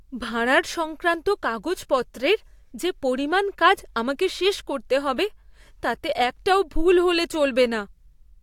ভাঁড়ার সংক্রান্ত কাগজপত্রের যে পরিমাণ কাজ আমাকে শেষ করতে হবে, তাতে একটাও ভুল হলে চলবে না।